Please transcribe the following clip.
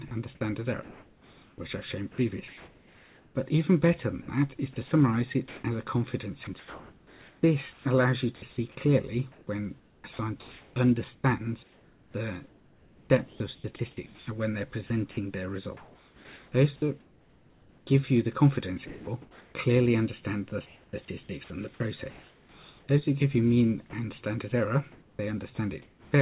and the standard error, which I've shown previously. But even better than that is to summarize it as a confidence interval. This allows you to see clearly when a scientist understands the depth of statistics when they're presenting their results. Those that give you the confidence interval clearly understand the statistics and the process. Those who give you mean and standard error, they understand it fairly